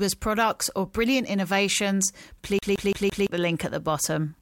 products or brilliant innovations, please the link at the bottom.